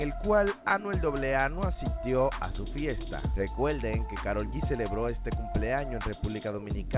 el cual Anuel AA no asistió a su fiesta. Recuerden que Carol G celebró este cumpleaños en República Dominicana,